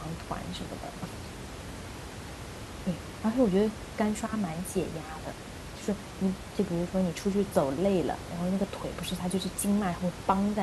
肪团什么的。对，而且我觉得干刷蛮解压的，就是你就比如说你出去走累了，然后那个腿不是它就是经脉会绷在